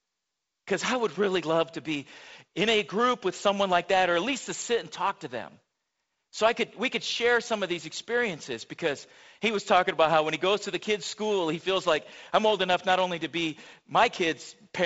Because I would really love to be in a group with someone like that, or at least to sit and talk to them. So I could, we could share some of these experiences because he was talking about how when he goes to the kids' school, he feels like I'm old enough not only to be my kid's